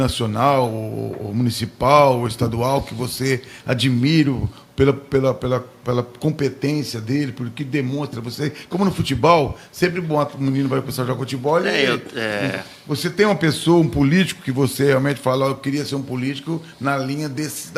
nacional, ou, ou municipal, ou estadual, que você admira, pela, pela, pela, pela competência dele, pelo que demonstra você. Como no futebol, sempre bota, o menino vai começar a jogar futebol. E, é, eu, é... Você tem uma pessoa, um político, que você realmente fala, eu queria ser um político na linha desse